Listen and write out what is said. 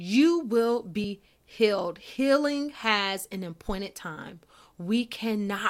You will be healed. Healing has an appointed time. We cannot